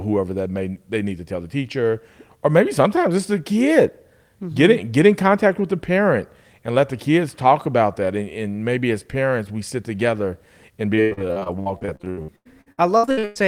whoever that may they need to tell the teacher, or maybe sometimes it's the kid. Mm-hmm. Get in, get in contact with the parent and let the kids talk about that. And, and maybe as parents, we sit together and be able to uh, walk that through. I love that you say that